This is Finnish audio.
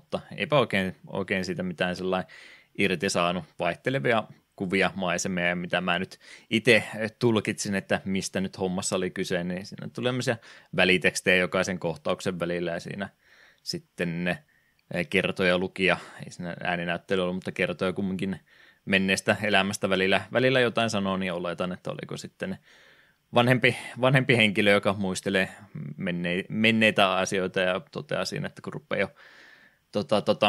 mutta eipä oikein, oikein siitä mitään sellainen irti saanut vaihtelevia kuvia, maisemia ja mitä mä nyt itse tulkitsin, että mistä nyt hommassa oli kyse, niin siinä tulee tämmöisiä välitekstejä jokaisen kohtauksen välillä ja siinä sitten ne kertoja lukija, ei siinä ääninäyttely ollut, mutta kertoja kumminkin menneestä elämästä välillä, välillä jotain sanoo, niin oletan, että oliko sitten vanhempi, vanhempi henkilö, joka muistelee menne, menneitä asioita ja toteaa siinä, että kun rupeaa jo tota, tota,